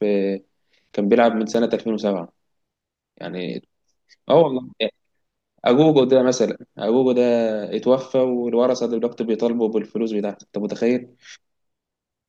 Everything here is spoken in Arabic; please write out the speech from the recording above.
آه، كان بيلعب من سنة 2007 يعني اه والله اجوجو ده مثلا اجوجو ده اتوفى والورثة دلوقتي بيطالبوا بالفلوس بتاعته انت متخيل